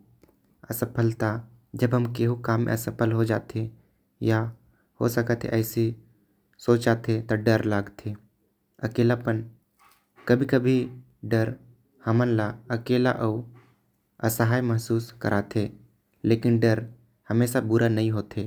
असफलता जब हम केहू काम में असफल हो जाथि या हो सकत है। तो डर लगथे डर कभी कभी अकेला अउ असहाय दिखाते लगथे। लेकिन डर हमेशा बुरा नही होथे।